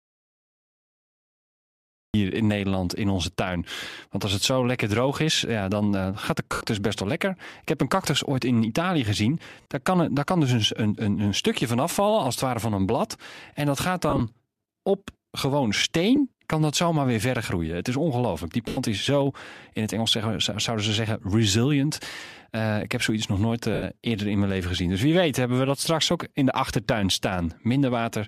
cactussen hier in Nederland in onze tuin. Want als het zo lekker droog is, ja, dan eh, gaat de cactus best wel lekker. Ik heb een cactus ooit in Italië gezien. Daar kan, daar kan dus een, een, een stukje van afvallen, als het ware van een blad. En dat gaat dan op gewoon steen, kan dat zomaar weer verder groeien. Het is ongelooflijk. Die plant is zo, in het Engels zeggen, zouden ze zeggen, resilient. Eh, ik heb zoiets nog nooit eh, eerder in mijn leven gezien. Dus wie weet hebben we dat straks ook in de achtertuin staan. Minder water